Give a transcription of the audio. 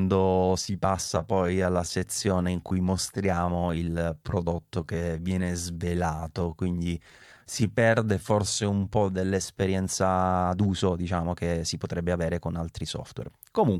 quando si passa poi alla sezione in cui mostriamo il prodotto che viene svelato, quindi si perde forse un po' dell'esperienza d'uso diciamo che si potrebbe avere con altri software. Comunque,